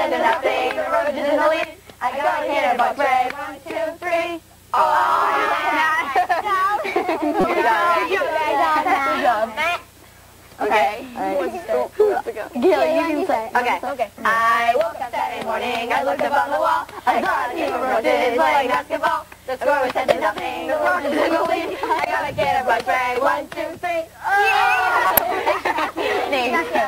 10 to nothing, the roaches in the lead. I got a hit a bread, one, two, three. Oh, yeah. Good job. Good job. Okay. Gil, you can play. Okay. Okay. I woke up Saturday morning, I looked up on the wall, I saw a team of roaches playing basketball. The score is ten to nothing. The world is in the lead. I gotta get a right, Gray. One, two, three. Oh! Names.